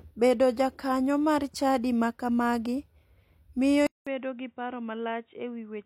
Bedo jakanyo mar chadi ma kamagi miyo ibedo gi paro malach e wii weche